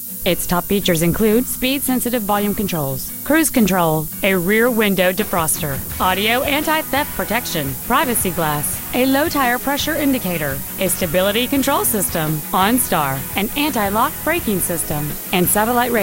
Its top features include speed-sensitive volume controls, cruise control, a rear window defroster, audio anti-theft protection, privacy glass, a low tire pressure indicator, a stability control system, OnStar, an anti-lock braking system, and satellite